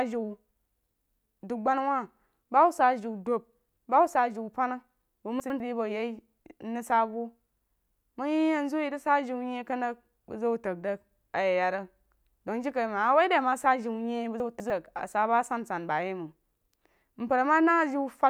jiw dub – agbana wah ba dub sah jiw dub ba wab sah jíu pane məng mən sid de wu ye mman rig sha bu məng yeh yen zu ye rig sah jíw nyeh kan rig bəng zəng wu tagh reg a yí yak rig dəng jirikaí məng ama wah ai ama sah jiw nyeh bəng zak wu tag a sah ba sansan ba yeh məng mpər ama rig jíw fad